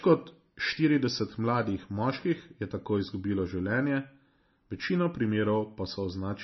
kot štirideset mladih moških je tako izgubilo življenje, večino primerov pa so označili